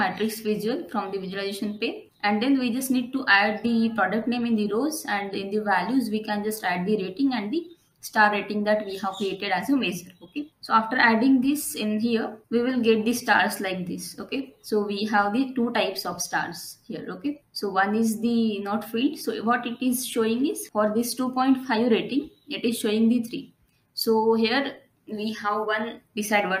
matrix visual from the visualization pane and then we just need to add the product name in the rows and in the values we can just add the rating and the star rating that we have created as a measure okay so after adding this in here we will get the stars like this okay so we have the two types of stars here okay so one is the not field so what it is showing is for this 2.5 rating it is showing the 3 so here we have one disadvantage